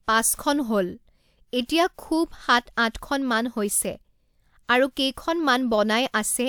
পাঁচখন হ'ল এতিয়া খুউব সাত আঠখন মান হৈছে আৰু কেইখন মান বনাই আছে